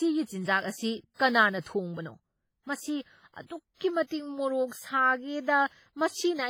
ꯃꯁꯤꯒꯤ ꯆꯤꯟꯖꯥꯛ ꯑꯁꯤ ꯀꯅꯥꯅ ꯊꯣꯡꯕꯅꯣ? ꯃꯁꯤ ꯑꯗꯨꯛꯀꯤ ꯃꯇꯤꯛ ꯃꯔꯣꯛ ꯁꯥꯒꯦꯗ ꯃꯁꯤꯅ